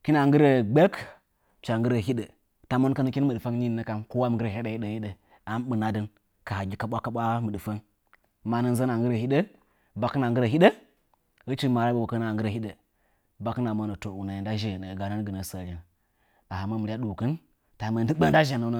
hunə nggɨrə gɓək hɨntsu hɨnə nggɨrə hɨɗə, tə mərkɨn hɨkɨn mɨɗfon nɨnə kən ɓəkɨnə nggɨrə hɨɗə nzənə nggɨrə hɨɗə, hɨɗu tsu hɨchə nggɨrə hɨɗə. ɓəkɨnə monə to unəɨ nɗə zhəənə gənəngɨnə sərɨn, khɨn mɨryə ɗrukɨn sə hɨmə lɨɓətɨnə